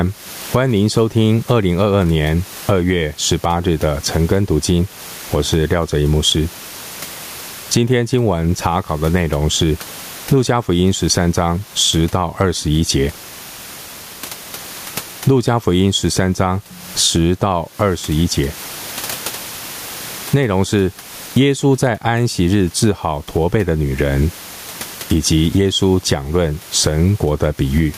安！欢迎您收听二零二二年二月十八日的晨更读经。我是廖哲一牧师。今天经文查考的内容是《路加福音》十三章十到二十一节。《路加福音》十三章十到二十一节内容是：耶稣在安息日治好驼背的女人，以及耶稣讲论神国的比喻。